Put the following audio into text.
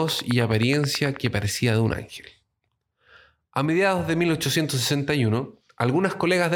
voz y apariencia que parecía de un ángel. A mediados de 1861, algunas colegas